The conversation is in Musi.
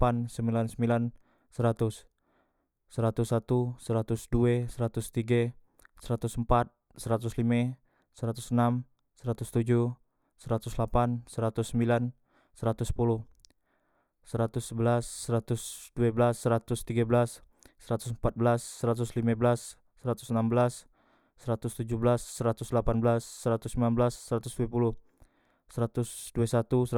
lapan sembilan sembilan seratos seratos satu seratos due seratos tige seratos pat seratos lime seratos nam seratos tojo seratos lapan seratos sembilan seratos sepolo seratos sebelas seratos due belas seratos tige belas seratos empat belas seratos lime belas seratos nam belas seratos tojo belas seratos delapan belas seratos sembilan belas seratos due olo seratos due satu